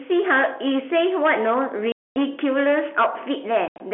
see ha it says what know ridiculous outfit leh